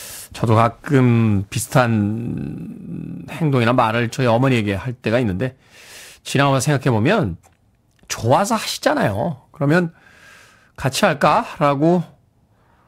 저도 가끔 비슷한 행동이나 말을 저희 어머니에게 할 때가 있는데 지나와 생각해 보면 좋아서 하시잖아요. 그러면 같이 할까라고